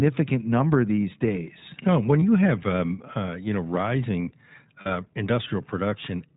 insignificant number these days. No, when you have um, uh, you know rising uh, industrial production